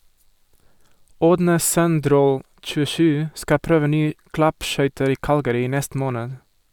Ådne Søndrål (27) skal prøve nye klappskøyter i Calgary i neste måned.